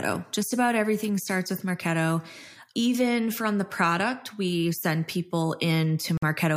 Just about everything starts with Marketo. Even from the product, we send people in to Marketo